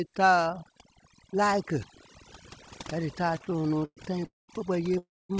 dítaa lâai kɛ̀. Da dítaa tɔ̂ɔ nɔ́ tãi kpɛ-kpɛɛi yée